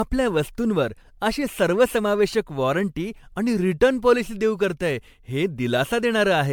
आपल्या वस्तूंवर अशी सर्वसमावेशक वॉरंटी आणि रिटर्न पॉलिसी देऊ करतय हे दिलासा देणारं आहे.